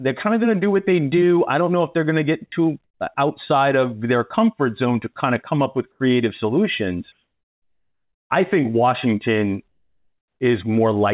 they're kind of going to do what they do. I don't know if they're going to get too uh, outside of their comfort zone to kind of come up with creative solutions. I think Washington is more